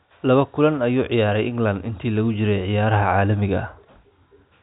Laba kulan ayuu u ciyaaray England intii lagu jiray ciyaaraha caalamiga ah.